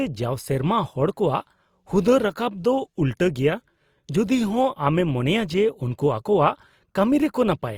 ᱡᱟᱣ ᱥᱮᱨᱢᱟ ᱦᱚᱲ ᱠᱚᱣᱟᱜ ᱦᱩᱫᱟᱹ ᱨᱟᱠᱟᱵ ᱫᱚ ᱩᱞᱴᱟᱹ ᱜᱮᱭᱟ ᱡᱚᱫᱤᱦᱚᱸ ᱟᱢᱮᱢ ᱢᱚᱱᱮᱭᱟ ᱡᱮ ᱩᱱᱠᱩ ᱟᱠᱚᱣᱟᱜ ᱠᱟᱹᱢᱤ ᱨᱮᱠᱚ ᱱᱟᱯᱟᱭᱟ